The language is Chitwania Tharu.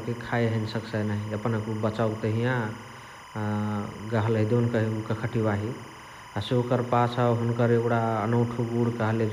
खाए हैने सकसाइ नाही । एपनाके उ बचावोके तहिया गहलही देउनकही उ कखति वाही । हसे ओकरा पाछा हुनुकर एगुणा अनौठो गुण कहले